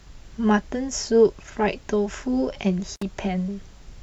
Mutton Soup Fried Tofu and Hee Pan